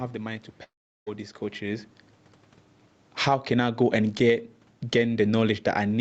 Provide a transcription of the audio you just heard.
have the money to pay all these coaches. How can I go and get gain the knowledge that I need